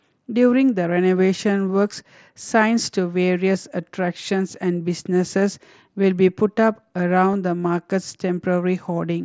during the renovation works signs to various attractions and businesses will be put up around the market's temporary hoarding